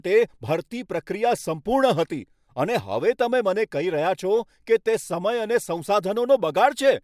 માટે ભરતી પ્રક્રિયા સંપૂર્ણ હતી, અને હવે તમે મને કહી રહ્યા છો કે તે સમય અને સંસાધનોનો બગાડ છે.